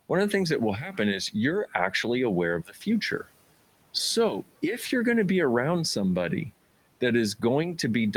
One of the things that will happen is you're actually aware of the future. So if you're going to be around somebody that is going to be